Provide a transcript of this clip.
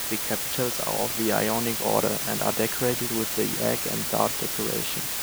The capitals are of the Ionic order and are decorated with the egg-and-dart decoration.